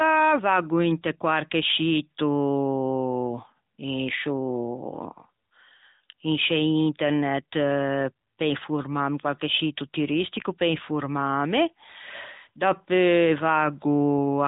vaggo inte quarche scito in sciô in sce internet pe informâ quarche scito turistico pe informâme, dapeu vaggo